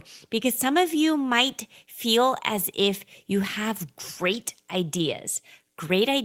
because some of you might feel as if you have great ideas, great